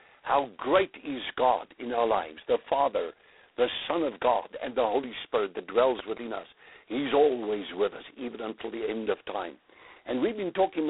how great is God in our lives, the Father, the Son of God, and the Holy Spirit that dwells within us. He's always with us, even until the end of time. And we've been talking